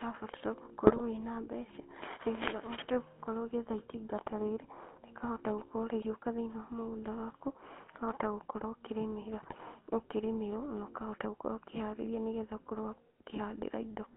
arabatara gũkorwo wĩna mbeca nĩgetha ũhote gũkorwo ũgĩetha itinga ta rĩrĩ, rĩkahota gũkorwo rĩgĩũka thĩinĩ wa mũgũnda waku, ũkahota gũkorwo ũkĩrĩmĩra ũkĩrĩmĩrwo na ũkahota gũkorwo ũkĩharĩria nĩgetha ũkorwo ũkĩhandĩra indo